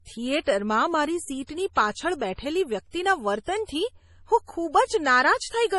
થિયેટરમાં મારી સીટની પાછળ બેઠેલી વ્યક્તિના વર્તનથી હું ખૂબ જ નારાજ થઈ